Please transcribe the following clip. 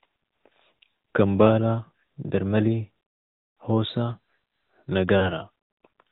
كمبالا ، درملي ، هوسا ، نقارا